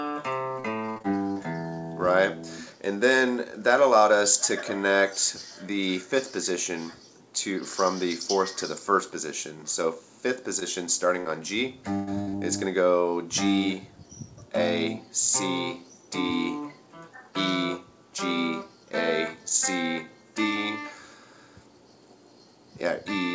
And then that allowed us to connect the fifth position to from the fourth to the first position. So fifth position starting on G, it's going to go G, A, C, D, E, G, A, C, D. Yeah, E,